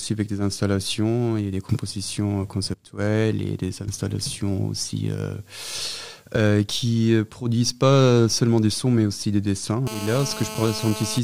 aussi avec des installations et des compositions euh, conceptuelles et des installations aussi euh, euh, qui euh, produisent pas seulement des sons mais aussi des dessins. Et là, ce que je présente ici,